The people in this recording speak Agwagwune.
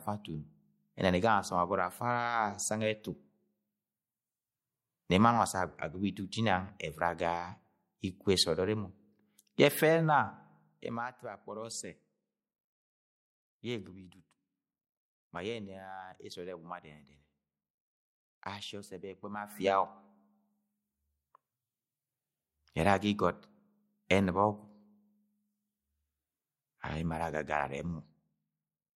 afa ato unu, enani gange asọm abọrọ afa ara asang ẹtu nẹ emo anọng assẹ agɨbo iduk je inang evɨra ga ikwu esut-ọdọd emo yẹ ẹfẹ ẹna emo awa atip akpọri ọsẹ yẹ egɨbo idut ma yẹ ẹna esut-ọdọt ewuma dẹnẹnẹ-dẹnẹ, ashi ọsẹ bẹ ẹkpẹm afia-o era ga igot ẹnɨp ọgwu and emo ara agagari arẹbẹ mọ.